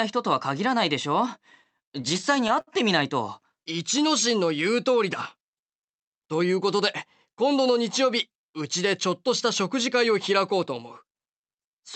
な人とは限らないでしょ実際に会ってみないと。一之進の言う通りだ。ということで、今度の日曜日、うちでちょっとした食事会を開こうと思う。そ